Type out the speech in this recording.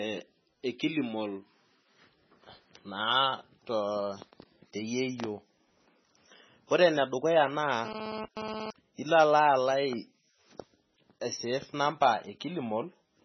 ekilimall naa teyieyio ore enedukuya na ilo aisafe namba ekilimal